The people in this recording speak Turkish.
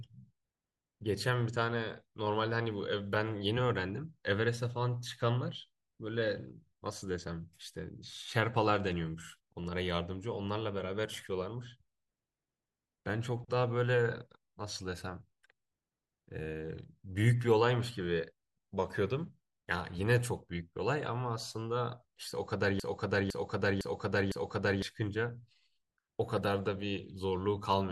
geçen bir tane normalde hani bu ev- ben yeni öğrendim. Everest'e falan çıkanlar böyle nasıl desem işte Şerpalar deniyormuş. Onlara yardımcı. Onlarla beraber çıkıyorlarmış. Ben çok daha böyle nasıl desem e, büyük bir olaymış gibi bakıyordum. Ya yine çok büyük bir olay ama aslında işte o kadar çıkınca o kadar da bir zorluğu